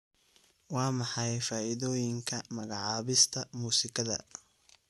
Waa maxay faa'iidooyinka magacaabista muusikada?